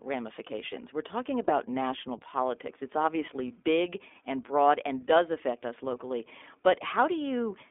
ramifications? We're talking about national politics. It's obviously big and broad and does affect us locally. But how do you